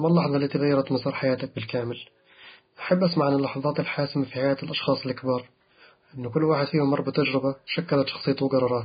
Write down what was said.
"ما اللحظة الي غيرت مسار حياتك بالكامل؟" أحب أسمع عن اللحظات الحاسمة في حياة الأشخاص الكبار، لأن كل واحد فيهم مر بتجربة شكلت شخصيته وقراراته